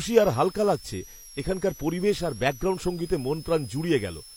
খুশি আর হালকা লাগছে, এখানকার পরিবেশ আর ব্যাকগ্রাউন্ড সঙ্গীতে মন প্রাণ জুড়িয়ে গেল।